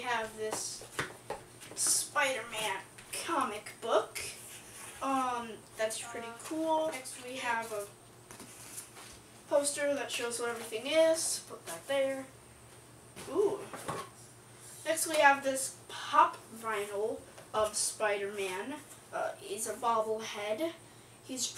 have this Spider-Man comic book. Um, that's pretty cool. Next we have a poster that shows what everything is. Put that there. Ooh. Next we have this pop vinyl of Spider-Man. Uh, he's a bobblehead. He's